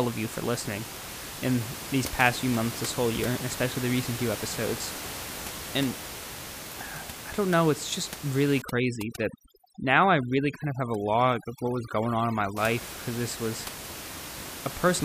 of you for listening in these past few months, this whole year, and especially the recent few episodes. And I don't know, it's just really crazy that now I really kind of have a log of what was going on in my life because this was a personal